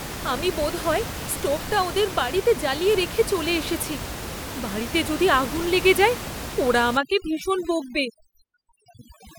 আমি বোধহয় স্টোভটা ওদের বাড়িতে জ্বালিয়ে রেখে চলে এসেছি। বাড়িতে যদি আগুন লেগে যায় ওরা আমাকে ভীষণ বকবে।